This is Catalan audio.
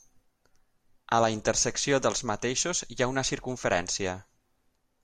A la intersecció dels mateixos hi ha una circumferència.